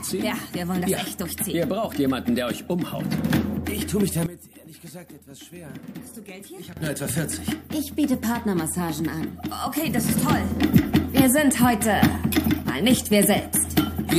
Ja, wir wollen das ja. echt durchziehen. Ihr braucht jemanden, der euch umhaut. Ich tue mich damit, ehrlich gesagt, etwas schwer. Hast du Geld hier? Ich habe nur etwa 40. Ich biete Partnermassagen an. Okay, das ist toll. Wir sind heute mal nicht wir selbst. Wir